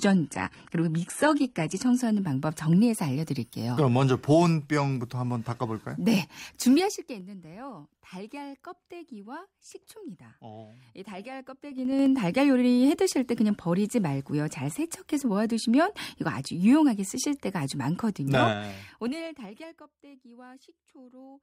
주전자 그리고 믹서기까지 청소하는 방법 정리해서 알려드릴게요. 그럼 먼저 보온병부터 한번 닦아볼까요? 네, 준비하실 게 있는데요. 달걀 껍데기와 식초입니다. 어. 이 달걀 껍데기는 달걀 요리 해 드실 때 그냥 버리지 말고요. 잘 세척해서 모아두시면 이거 아주 유용하게 쓰실 때가 아주 많거든요. 네. 오늘 달걀 껍데기와 식초로